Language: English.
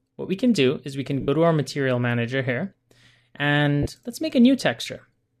what we can do is we can go to our material manager here, and let's make a new texture.